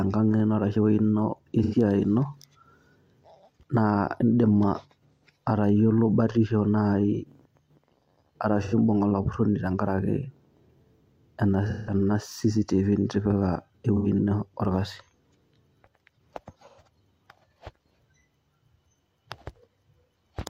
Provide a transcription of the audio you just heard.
enkag' ino arashu eweji ino esiaai ino naa indim atoyolo batisho naai arashu iimbung' olapuroni tengaraki ena CCTV nitipika eweji ino olkasi